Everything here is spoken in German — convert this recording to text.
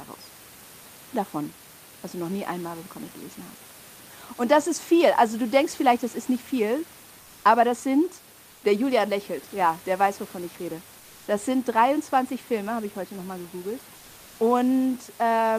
daraus. Davon. Also noch nie einen Marvel-Comic gelesen habe. Und das ist viel. Also du denkst vielleicht, das ist nicht viel, aber das sind, der Julian lächelt, ja, der weiß, wovon ich rede. Das sind 23 Filme, habe ich heute nochmal gegoogelt. Und ähm,